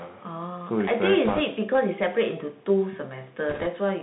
oh I think is it because is separate into two semester that's why